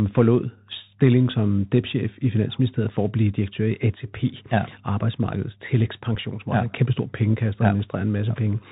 forlod stilling som depchef i Finansministeriet for at blive direktør i ATP, ja. Arbejdsmarkedets tillægspensionsmarked. Ja. En kæmpe stor pengekaster, ja. administrerer en masse ja. penge.